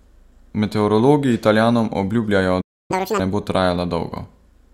Meteorologi Italijanom obljubljajo, da vročina ne bo trajala dolgo.